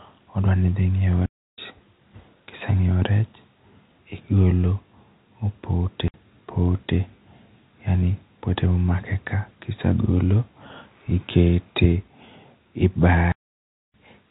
odwa ni idhi inyiew ka isenyiewo rech, igolo pote pote yaani poote momake ka. Ka isegolo ibare